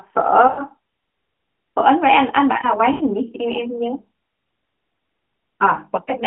phở phở Ấn với anh anh bảo là quán gì nhỉ em em không nhớ à, phở Bát